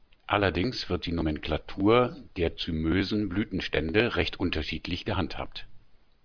Allerdings wird die Nomenklatur der zymösen Blütenstände recht unterschiedlich gehandhabt.